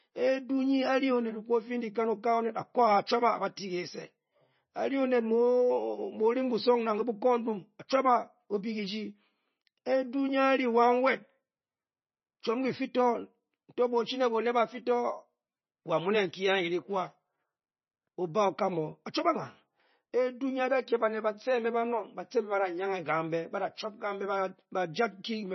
achi che anye bantele bokan ba pkele dep kam pu pa kan ba tah me too mule taa kan cocoa, coca to aunan mba